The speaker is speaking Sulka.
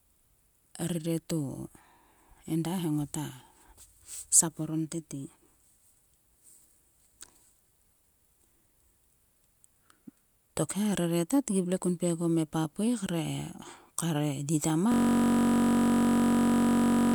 A rere to eda he ngoto sap orom tete. Tokhe a rere ta tgi vle kun pgegom e papui kre yiya mar